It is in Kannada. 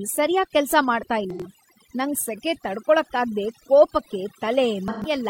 ಸರ್ಯಾಗ್ ಕೆಲ್ಸ ಮಾಡ್ತಾ ಇಲ್ಲ, ನಂಗ್‌ ಸೆಖೆ ತಡ್ಕೊಳಕ್ಕಾಗ್ದೇ ಕೋಪಕ್ಕೆ ತಲೆ‌, ಮೈಯೆಲ್ಲ